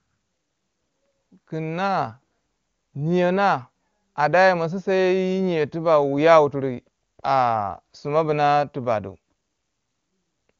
kinah nyeyou na a daya ma sinsai yi nye you wiya wutiri a a sima bina, sima bima tibak du